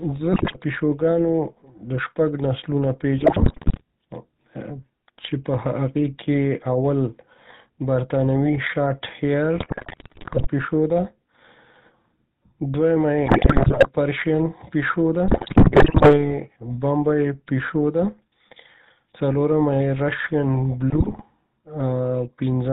زه د پیشوګانو شږ نسلونه پیژنم چی په هغی کی اول. برطانوی شارټ هیر دویم. پرشین پیشو ده دریم، بمبی پیشو ده، څلورم. رشین بلو، پنځم،